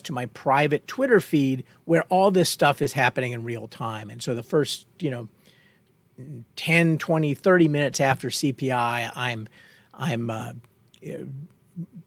to my private Twitter feed where all this stuff is happening in real time. And so the first, you know, 10, 20, 30 minutes after CPI, I'm I'm uh, you